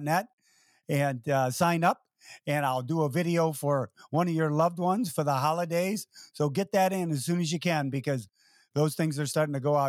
and uh, sign up and I'll do a video for one of your loved ones for the holidays. So get that in as soon as you can because those things are starting to go out